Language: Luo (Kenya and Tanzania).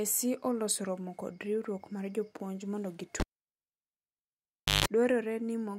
oloso romo kod riwruok mar jopuonj mondo gitwag Dwarore ni